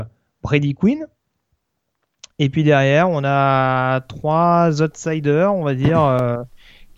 Brady Quinn, et puis derrière, on a trois outsiders, on va dire, euh,